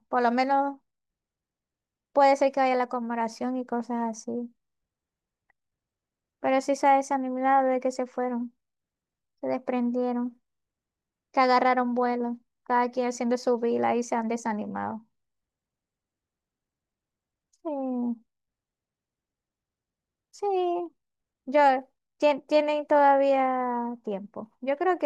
por lo menos puede ser que haya la conmemoración y cosas así. Pero sí se ha desanimado de que se fueron, se desprendieron, que agarraron vuelo, cada quien haciendo su vida y se han desanimado. Sí, sí, yo, tien- tienen todavía tiempo. Yo creo que